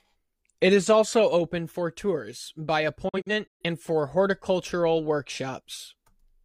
It is also open for tours, by appointment, and for horticultural workshops.